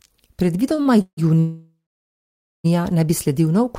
Predvidoma junija naj bi sledil nov